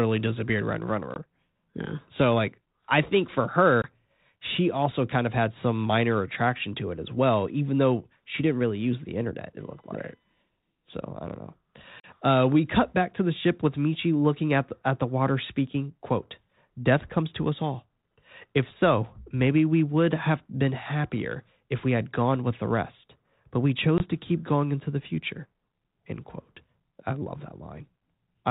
disappeared right runner. Yeah. So like I think for her, she also kind of had some minor attraction to it as well, even though she didn't really use the internet, it looked like. Right. So I don't know. Uh, we cut back to the ship with Michi looking at the, at the water, speaking, quote, Death comes to us all. If so, maybe we would have been happier if we had gone with the rest, but we chose to keep going into the future. End quote. I love that line. I